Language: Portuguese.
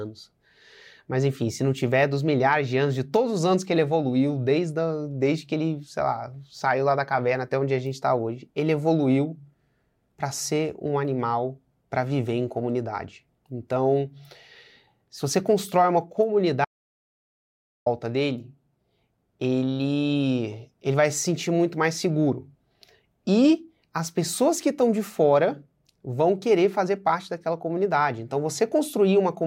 anos. Mas enfim, se não tiver é dos milhares de anos, de todos os anos que ele evoluiu, desde, desde que ele, sei lá, saiu lá da caverna até onde a gente está hoje, ele evoluiu para ser um animal para viver em comunidade. Então, se você constrói uma comunidade volta dele, ele, ele vai se sentir muito mais seguro. E as pessoas que estão de fora vão querer fazer parte daquela comunidade. Então, você construir uma